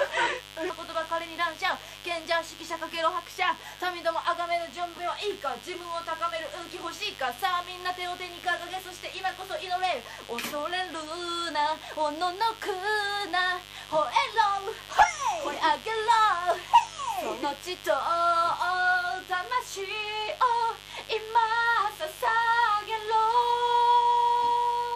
れに乱射賢者指揮者かけろ拍車民ども崇める準備はいいか自分を高める運気欲しいかさあみんな手を手に掲げそして今こそ祈れ恐れるなおののくな吠えろ声あげろその血と魂を今捧げろ